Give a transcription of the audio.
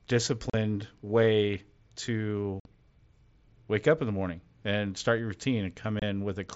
disciplined way to wake up in the morning and start your routine and come in with a